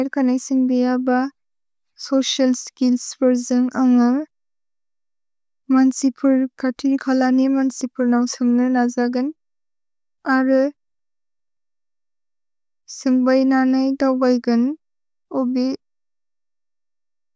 चोन्नेच्तिओन् बिअ ब social skills for जिन्ग् अन्ग। मन् सि पुर् कति नि कोल नि मन् सि पुर् नौ सुन्ग नस गुन्। अरु सुन्ग् बै नन इ दव् बै गुन्। ओबे,